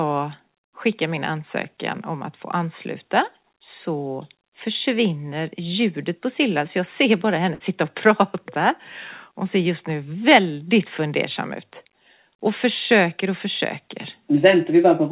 jag skickar min ansökan om att få ansluta så försvinner ljudet på Silla så jag ser bara henne sitta och prata. Hon ser just nu väldigt fundersam ut och försöker och försöker. Nu väntar vi bara på